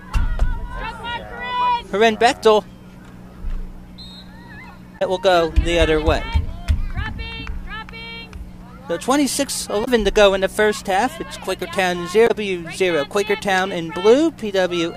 Heren Bechtel. it will go the other way. So 26-11 to go in the first half. It's Quakertown 0, PW0 Quakertown in blue, PW